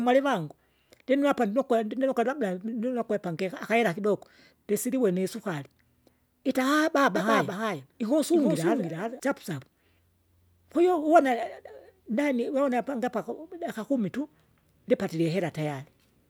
kwemalivangu. Ndino apa ndinokwe ndiniluka labda ninukwe pangi akahera kidoko, ndisiliwe nisukari, ita baba haya, ikusungira ali chapusapu. Kwahiyo uvone neni uvone apange apaku ubuda akakumi tu, ndipatileihera tayari,